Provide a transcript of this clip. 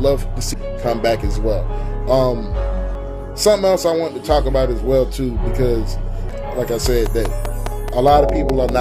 love to see come back as well. Um, something else I want to talk about as well too, because Like I said, that a lot of people are not